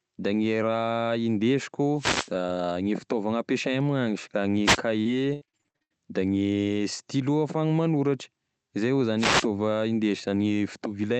de gne raha indesiko da gne fitaovagna ampiasay amignagny sha da gne kahie da gne stylo ahafahagny magnoratry izay avao zany e fitaova hindesy zany gne fitaova ilay